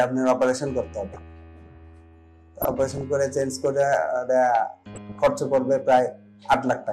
আপনার অপারেশন করতে হবে অপারেশন করে চেঞ্জ করে খরচ করবে প্রায় আট লাখ